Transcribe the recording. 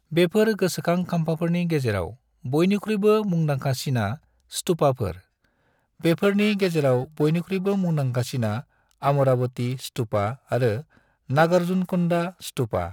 बेफोर गोसोखां खाम्फाफोरनि गेजेराव बयनिख्रुयबो मुंदांखासिनास्तूपाफोर, बेसोरनि गेजेराव बयनिख्रुयबो मुंदांखासिना अमरावती स्तूपा आरो नागार्जुनकोंडा स्तूपा।